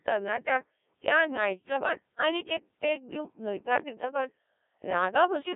तरणाट्याक त्या नायटक्लबान आनीक एक पेग दिवंक न्हयकार दितकच रागाभरशीं